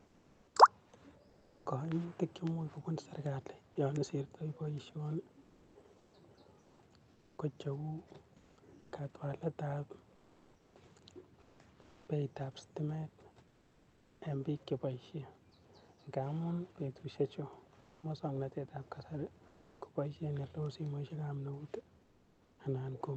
Kaimutik che imuch kobun serikali yon isirtoi boisioni kocheu katwaletab beitab sitimet eng biik chepoishen ngamun betusiechu muswoknatetab kasari kopoishen oleu simoishekab eut anan